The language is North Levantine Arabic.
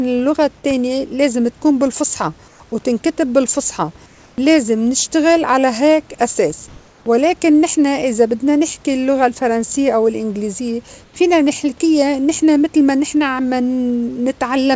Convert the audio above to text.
اللغة التّانية لازم تكون بالفُصحى وتنكتب بالفُصحى لازم نشتغل على هيك أساس. ولكن نحن إذا بدنا نحكي اللّغة الفرنسيّة أو الإنجليزية فينا نحكيا نحن متل ما نحن عم ن- نتعلّما